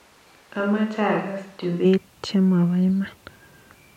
Amache agaas chubet chemobo Iman